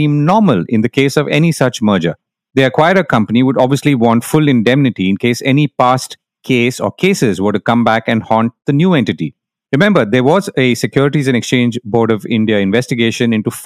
seem normal in the case of any such merger. The acquirer company would obviously want full indemnity in case any past case or cases were to come back and haunt the new entity. Remember, there was a Securities and Exchange Board of India investigation into